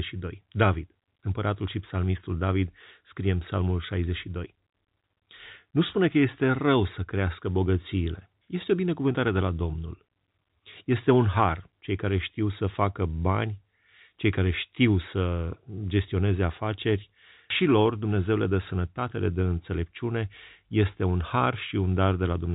62. David, împăratul și psalmistul David, scrie în Psalmul 62. Nu spune că este rău să crească bogățiile. Este o binecuvântare de la Domnul. Este un har cei care știu să facă bani cei care știu să gestioneze afaceri, și lor Dumnezeu le dă sănătate, le dă înțelepciune, este un har și un dar de la